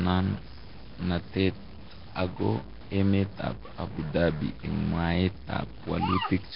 natet ako emet ab Abu Dhabi en mwaet ab walutik